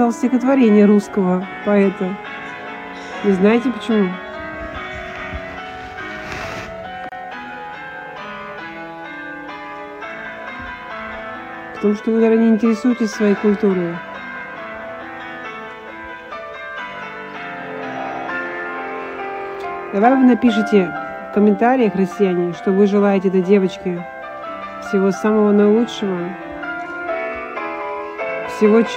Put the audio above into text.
стихотворение русского поэта. И знаете почему? Потому что вы, наверное, не интересуетесь своей культурой. Давай вы напишите в комментариях, россияне, что вы желаете этой девочке всего самого наилучшего, всего,